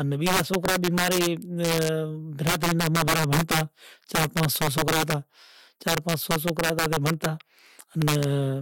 انے بیجا سوکرا بھی ماری بیرادری نا موں بھیگا بھنڑتا چار پانچسوں سوکرا ھتا۔ چار پانچسوں سوکرا ھتا تے بھنڑتا۔ انا